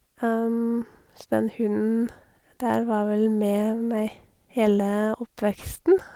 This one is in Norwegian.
Så den hunden der var vel med meg hele oppveksten,